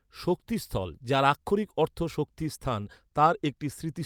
শক্তি স্থল, যার আক্ষরিক অর্থ শক্তির স্থান, তাঁর একটি